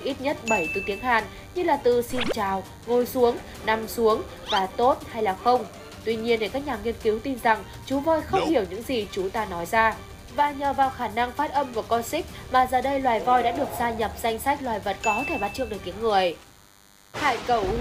ít nhất 7 từ tiếng Hàn như là từ xin chào, ngồi xuống, nằm xuống và tốt hay là không. Tuy nhiên, các nhà nghiên cứu tin rằng chú voi không hiểu những gì chú ta nói ra. Và nhờ vào khả năng phát âm của con xích mà giờ đây loài voi đã được gia nhập danh sách loài vật có thể bắt chước được tiếng người. Hải cẩu